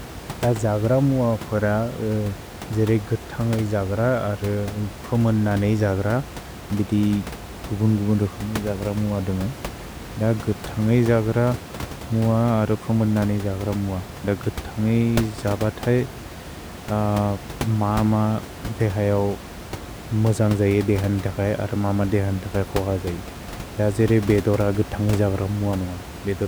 द् जग्र मुअ फुर द्जेरे ग्त्तन्गै जग्र अर् प्म्न् ननेइ जग्र, बेति गुबुन् गुबुन् रुख्नि जग्र मुअ अदुन्ग। द् ग्त्तन्गै जग्र मुअ अर् प्म्न् ननेइ जग्र मुअ। द् ग्त्तन्गै जग्र तै माम ते हैऔ मुजन्ग् जैये देहन् त क्सै अर् माम देहन् त क्सोअ जैये। द् जेरे बेतोर ग्त्तन्गै जग्र मुअ अदुन्ग। भेतोर्क